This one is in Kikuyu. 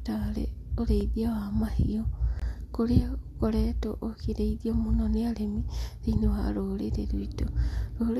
tarĩ ũrĩithia wa mahiũ, kũrĩa ũkoretwo ũkĩrĩithio mũno nĩ arĩmi thĩinĩ wa rũrĩrĩ rwitũ. Rũrĩrĩ